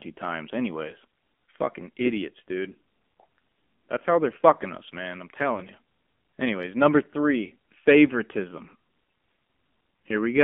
times, anyways? Fucking idiots, dude. That's how they're fucking us, man. I'm telling you. Anyways, number three favoritism. Here we